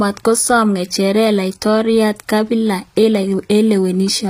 matkosom ng'echeret laitoryat Kabila eng kalewenisyenoto